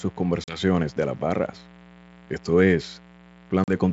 sus conversaciones de las barras. Esto es Plan de